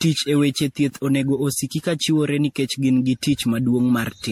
Jotich e weche thieth onego osiki kachiwore nikech gin gi tich maduong' martimo.